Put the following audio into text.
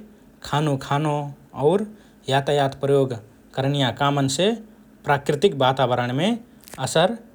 खानु खानो और यातायात प्रयोग करनिया कामन्से प्राकृतिक वातावरणमे असर